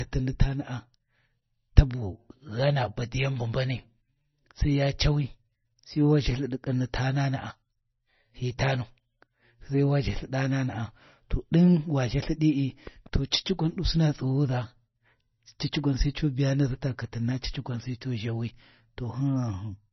katinni tana’a tabu ghana badiyan bu mbanai, sai ya cawi sai wa ʒhalthi ɗi ƙhinni tanana’a hi tanu, sai wa ʒhalthi ɗanana’a to ɗin wa ʒhalthi ɗi’i, to cici gwan ɗusina tsughuʒa, cici gwan sai cu biya naʒi ta katina cici gwan sai cu ʒhawi to hin ghanhun